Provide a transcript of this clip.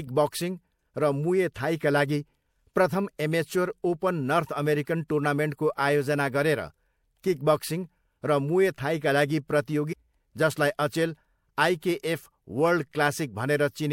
kickboxing र Muay थाईका लागि प्रथम एमेच्योर ओपन नर्थ अमेरिकन टुर्नामेन्टको आयोजना गरेर किकबक्सिङ र मुए थाईका लागि प्रतियोगिता जसलाई अचेल आइकेएफ वर्ल्ड क्लासिक भनेर